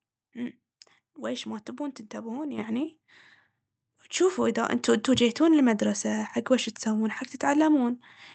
مم ويش، ما تبون تنتبهون يعني؟ جوفوا إذا إنتو- إنتوا جيتون للمدرسة حق ويش تسوون؟ حق تتعلمون.